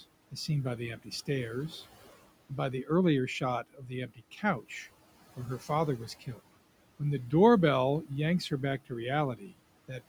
as seen by the empty stairs, and by the earlier shot of the empty couch where her father was killed. When the doorbell yanks her back to reality, that